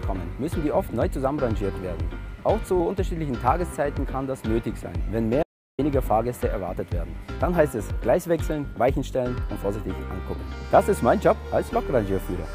kommen, müssen die oft neu zusammenrangiert werden. Auch zu unterschiedlichen Tageszeiten kann das nötig sein, wenn mehr weniger Fahrgäste erwartet werden. Dann heißt es Gleis wechseln, Weichen stellen und vorsichtig angucken. Das ist mein Job als Lokrangierführer.